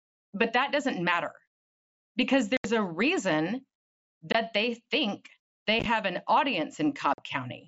But that doesn't matter because there's a reason that they think they have an audience in Cobb County